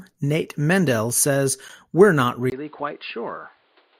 Nate Mendel says We're not really quite sure.